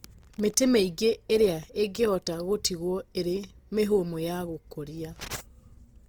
Mĩtĩ mĩingĩ ĩrĩa ĩngĩhota gũtigwo ĩrĩ mĩhũmũ ya gũkũria